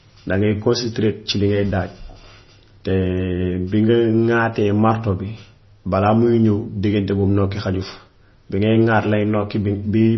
Dangay consitrate ci li ngay daaj te bi nga ŋaate martu bi balaa mu ñëw diggante boobu nokki xaju fa. Bi ngay ŋaat lay nokki bi